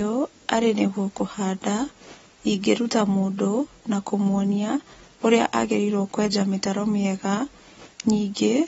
ũyũ arĩ nĩguo kũhanda, ingĩruta mũndũ na kũmwonia ũrĩa agĩrĩirwo kwenja mĩtaro mĩega, ningĩ